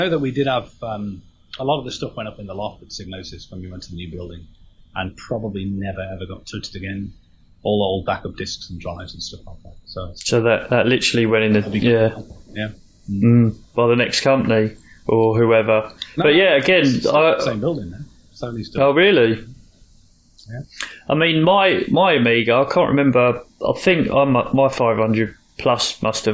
know that we did have um, a lot of the stuff went up in the loft at Psygnosis when we went to the new building, and probably never ever got touched again. All old backup discs and drives and stuff like that. So, so that that literally went in the yeah yeah mm. Mm, by the next company or whoever. No, but yeah, again, I, same building. Now done. Oh, really? Yeah. I mean, my my Amiga, I can't remember. I think I'm, my 500 plus must